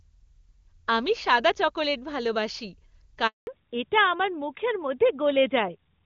আমি সাদা চকোলেট ভালবাসি কারণ এটা আমার মুখের মধ্যে গলে যায়।